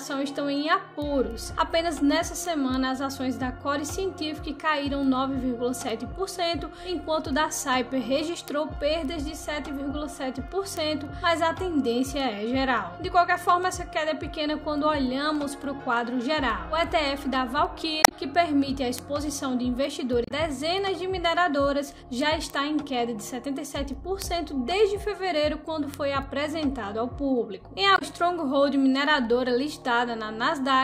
estão em apuros. Apenas nessa semana, as ações da Core Scientific caíram 9,7%, enquanto da Cyper registrou perdas de 7,7%, mas a tendência é geral. De qualquer forma, essa queda é pequena quando olhamos para o quadro geral. O ETF da Valkyrie, que permite a exposição de investidores dezenas de mineradoras, já está em queda de 77% desde fevereiro, quando foi apresentado ao público. Em Stronghold Mineradora mineradora listada na Nasdaq